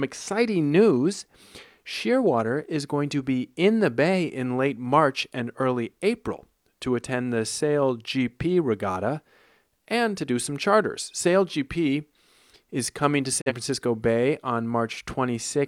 exciting news Shearwater is going to be in the bay in late March and early April to attend the Sail GP regatta and to do some charters. Sail GP is coming to San Francisco Bay on March 26th